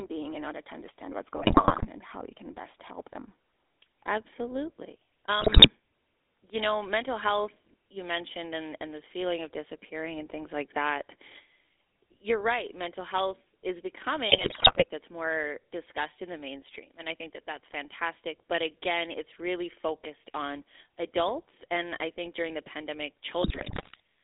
being in order to understand what's going on and how you can best help them. Absolutely. Um, you know, mental health you mentioned and and this feeling of disappearing and things like that. You're right. Mental health is becoming a topic that's more discussed in the mainstream. And I think that that's fantastic. But again, it's really focused on adults. And I think during the pandemic, children.